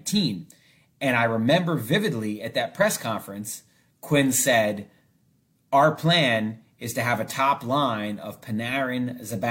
And I remember vividly at that press conference, Quinn said, our plan is to have a top line of Panarin,